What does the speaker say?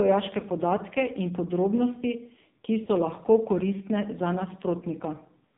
vojaške podatke in podrobnosti, ki so lahko koristne za nasprotnika.